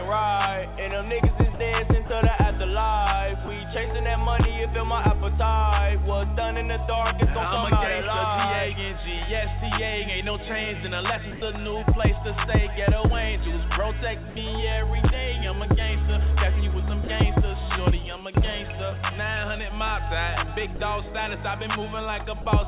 right. And them niggas is dancing to the afterlife. We chasing that money if in my appetite. What's done in the dark is gonna come out alive. I'm a gangster, G-A-N-G, S-T-A, ain't no change. And unless it's a new place to stay, ghetto angels protect me every day. I'm a gangster, catch me with them gangsters, sure a gangster. 900 mob tied. Big dog status, i been moving like a boss